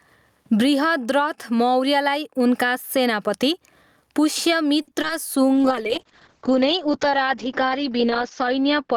बृहद्रथ मौर्यलाई उनका सेनापति, पुष्यमित्र सुङ्गले कुनै उत्तराधिकारीबिना सैन्य